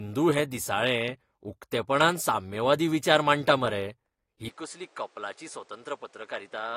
हिंदू हें दिसाळें उक्तेपणान साम्यवादी विचार मांडटा मरे, ही कसली कपलाची स्वतंत्र पत्रकारिता!